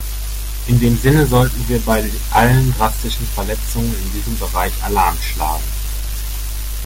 In dem Sinne sollten wir bei allen drastischen Verletzungen in diesem Bereich Alarm schlagen.